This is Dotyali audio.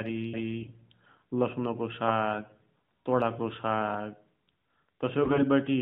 तरकारीः लसुनको साग, तोडाको साग, तसोइ गरिवटी